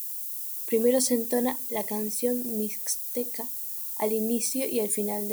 Primero se entona la "Canción mixteca" al inicio y al final